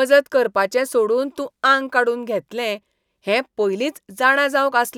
मजत करपाचें सोडून तूं आंग काडून घेतलें हें पयलींच जाणा जावंक आसलें